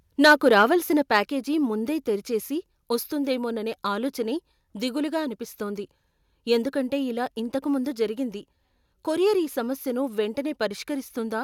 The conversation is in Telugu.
నాకు రావలసిన ప్యాకేజీ ముందే తెరిచేసి వస్తుందేమోననే ఆలోచనే దిగులుగా అనిపిస్తోంది, ఎందుకంటే ఇలా ఇంతకు ముందు జరిగింది, కొరియర్ ఈ సమస్యను వెంటనే పరిష్కరిస్తుందా?